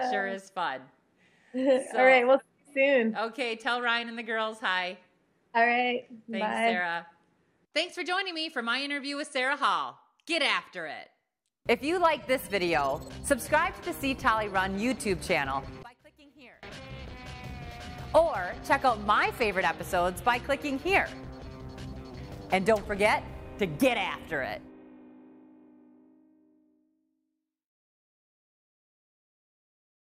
sure uh. is fun. So, All right, we'll see soon. Okay, tell Ryan and the girls hi. All right. Thanks, bye. Sara. Thanks for joining me for my interview with Sara Hall. Get after it. If you like this video, subscribe to the C Tolle Run YouTube channel by clicking here. Or check out my favorite episodes by clicking here. And don't forget to get after it.